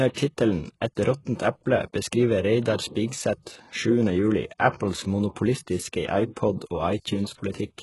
tittelen "Et råttent eple" beskriver Reidar Spigseth 7. juli Apples monopolistiske iPod- og iTunes-politikk.